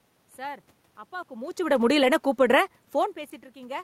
sir அப்பாக்கு மூச்சுவிட முடியலன்னு கூப்பிடுறேன் ஃபோன் பேசிட்டு இருக்கீங்க